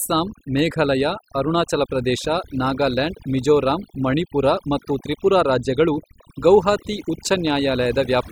ಅಸ್ಸಾಂ ಮೇಘಲಯ ಅರುಣಾಚಲ ಪ್ರದೇಶ ನಾಗಾಲ್ಯಾಂಡ್ ಮಿಜೋರಾಂ ಮಣಿಪುರ ಮತ್ತು ತ್ರಿಪುರಾ ರಾಜ್ಯಗಳು ಗೌಹಾತಿ ಉಚ್ಛನ್ಯಾಯಾಲಯದ ವ್ಯಾಪ್ತಿಗೆ